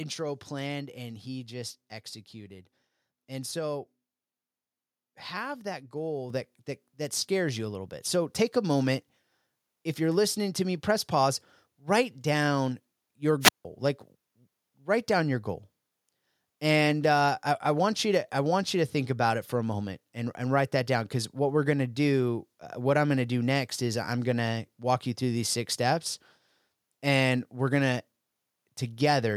intro planned, and he just executed. And so, have that goal that that that scares you a little bit. So take a moment. If you're listening to me, press pause. Write down your goal. Like, write down your goal and uh, I, I, want you to I want you to think about it for a moment and and write that down because what we're gonna do, uh, what I'm gonna do next is I'm gonna walk you through these six steps, and we're gonna together,